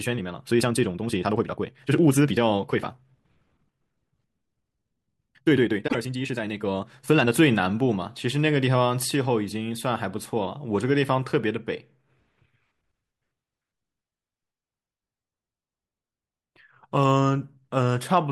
圈里面了，所以像这种东西它都会比较贵，就是物资比较匮乏。对对对，尔辛基是在那个芬兰的最南部嘛，其实那个地方气候已经算还不错了，我这个地方特别的北。嗯呃，呃差不